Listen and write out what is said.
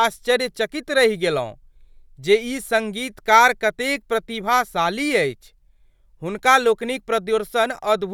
आश्चर्यचकित रहि गेलहुँ जे ई सङ्गीतकार कतेक प्रतिभाशाली अछि। हुनका लोकनिक प्रदर्शन